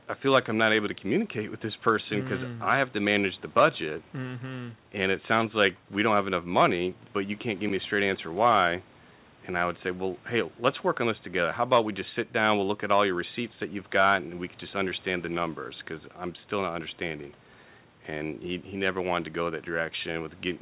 I feel like I'm not able to communicate with this person because mm. I have to manage the budget. Mm-hmm. And it sounds like we don't have enough money, but you can't give me a straight answer why. And I would say, well, hey, let's work on this together. How about we just sit down, we'll look at all your receipts that you've got, and we could just understand the numbers because I'm still not understanding. And he, he never wanted to go that direction with getting,